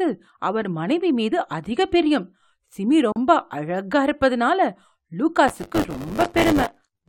அவர் மனைவி மீது அதிக பிரியம் சிமி ரொம்ப அழகா இருப்பதனால லூகாஸுக்கு ரொம்ப பெருமை